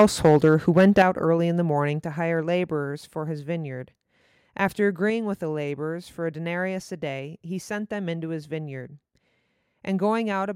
householder who went out early in the morning to hire laborers for his vineyard. After agreeing with the laborers for a denarius a day, he sent them into his vineyard. And going out